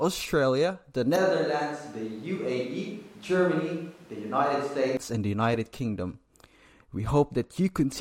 Australia, the Netherlands, the UAE, Germany, the United States, and the United Kingdom. We hope that you continue